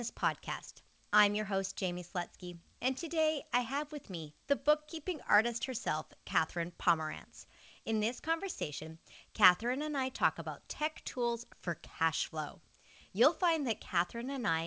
podcast. I'm your host, Jamie Slutsky, and today I have with me the bookkeeping artist herself, Katherine Pomerantz. In this conversation, Katherine and I talk about tech tools for cash flow. You'll find that Katherine and I